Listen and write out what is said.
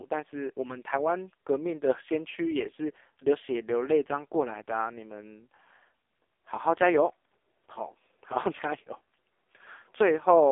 但是我们台湾革命的先驱也是流血流泪这样过来的啊！你们好好加油，好，好加油。最后。